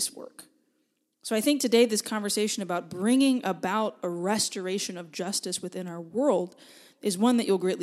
work. So I think today, this conversation about bringing about a restoration of justice within our world is one that you'll greatly